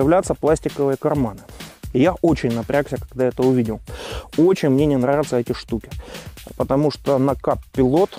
появляться пластиковые карманы. я очень напрягся, когда это увидел. Очень мне не нравятся эти штуки. Потому что на кап-пилот